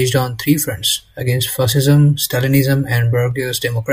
waged on three fronts: against Fascism, Stalinism, and bourgeois democracy.